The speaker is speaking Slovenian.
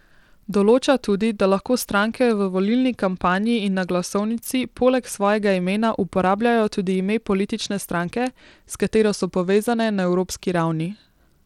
Določa tudi, da lahko stranke v volilni kampanji in na glasovnici poleg svojega imena uporabljajo tudi ime politične stranke, s katero so povezane na evropski ravni.